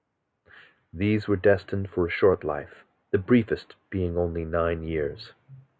These were destined for a short life, the briefest being only nine years.